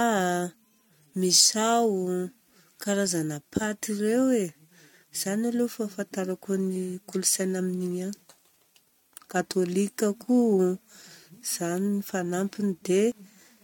mine-sao, karazana paty ireo e. Izany aloha ny fahafantarako ny kolontsaina amin'igny agny. Katôlika koa, izany ny fanampiny dia